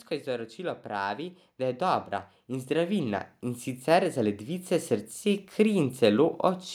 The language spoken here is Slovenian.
izročilo pravi, da je dobra in zdravilna, in sicer za ledvice, srce, kri in celo oči.